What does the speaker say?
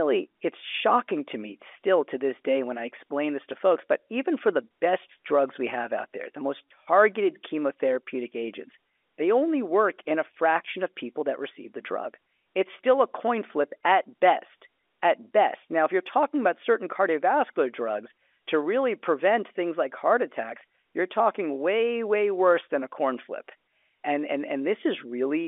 really, it's shocking to me still to this day when I explain this to folks. But even for the best drugs we have out there, the most targeted chemotherapeutic agents, they only work in a fraction of people that receive the drug. It's still a coin flip at best. At best. Now, if you're talking about certain cardiovascular drugs to really prevent things like heart attacks, you're talking way, way worse than a corn flip. And, and, and this is really